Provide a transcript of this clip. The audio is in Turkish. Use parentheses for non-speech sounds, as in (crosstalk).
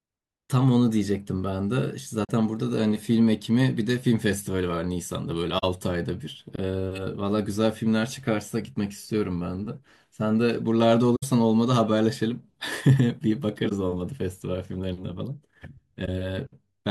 tam onu diyecektim ben de. İşte zaten burada da hani film ekimi bir de film festivali var Nisan'da böyle 6 ayda bir. Ee, valla güzel filmler çıkarsa gitmek istiyorum ben de. Sen de buralarda olursan olmadı haberleşelim. (laughs) Bir bakarız olmadı festival filmlerine falan. Ee,